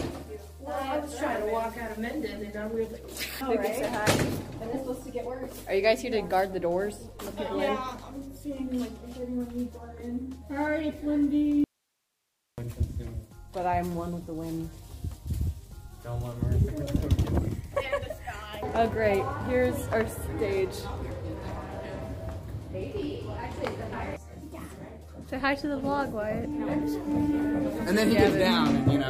walk out of Menden, and now we're like, oh, right? so high. supposed to get worse. Are you guys here yeah. to guard the doors? yeah, in? I'm seeing like if anyone needs our in. All right, it's windy. wind consume. But I am one with the wind. Don't let her consume you. And the sky. Oh great! Here's our stage. Maybe. Well, actually, the higher. Say hi to the vlog, Wyatt. And then he yeah, goes down and, you know,